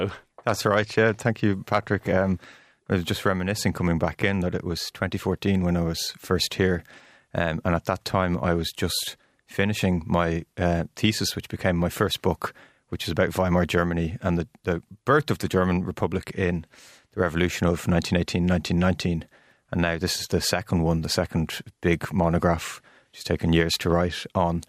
That's right. Yeah. Thank you, Patrick. Um, I was just reminiscing coming back in that it was 2014 when I was first here. Um, and at that time, I was just finishing my uh, thesis, which became my first book, which is about Weimar Germany and the, the birth of the German Republic in the revolution of 1918, 1919. And now this is the second one, the second big monograph, which has taken years to write on